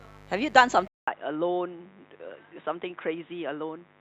have you done something like alone uh something crazy alone